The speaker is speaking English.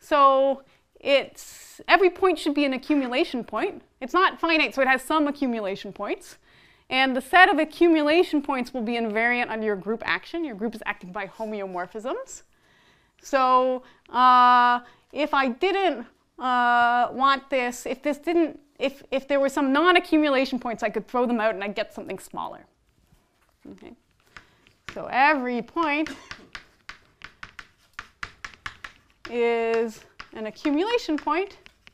So it's, every point should be an accumulation point. It's not finite, so it has some accumulation points. And the set of accumulation points will be invariant under your group action. Your group is acting by homeomorphisms. So uh, if I didn't uh, want this, if this didn't, if, if there were some non-accumulation points, I could throw them out and I'd get something smaller. Okay. So every point is an accumulation point.